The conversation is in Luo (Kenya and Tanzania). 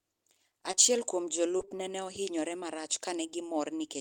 Achiel kuom jolupne ne ohinyore marach kane gimorr nikech